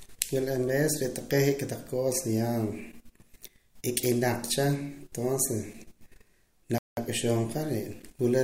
wula en vez re' taqee' je' kotaq cosa ya ik'inaq cha entonces nak'uxumka re' wula